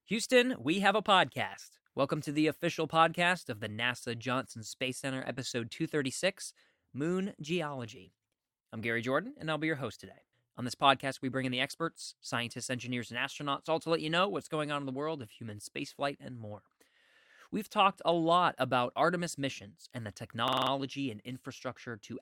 Houston, we have a podcast. Welcome to the official podcast of the NASA Johnson Space Center, episode 236 Moon Geology. I'm Gary Jordan, and I'll be your host today. On this podcast, we bring in the experts, scientists, engineers, and astronauts, all to let you know what's going on in the world of human spaceflight and more. We've talked a lot about Artemis missions and the technology and infrastructure to